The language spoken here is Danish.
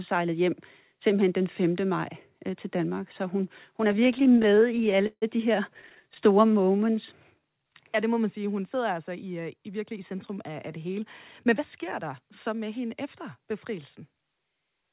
sejlet hjem simpelthen den 5. maj øh, til Danmark. Så hun, hun er virkelig med i alle de her store moments. Ja, det må man sige. Hun sidder altså i, øh, i virkelig i centrum af, af det hele. Men hvad sker der så med hende efter befrielsen?